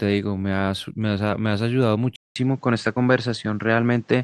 digo, me has, me has, a- me has ayudado muchísimo con esta conversación, realmente